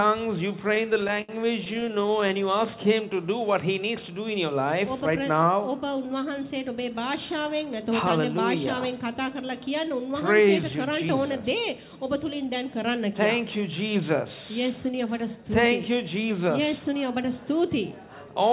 tongues tongues, you pray in the language you know, and you ask Him to do what He needs to do in your life right now. Thank you Jesus. Thank you Jesus all